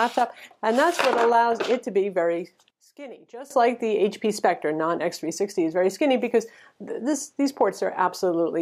laptop. And that's what allows it to be very skinny, just like the HP Spectre non-X360 is very skinny because this, these ports are absolutely